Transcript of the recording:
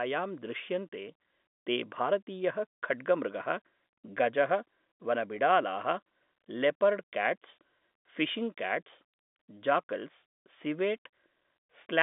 दृश्यन्ते ते भारतीयः खड्गमृगः, गजः, वनबिडालाः, लेपर्ड्क्याट्स्, फ़िशिंग्क्याट्स्, जाकल्स्, सिवेट्,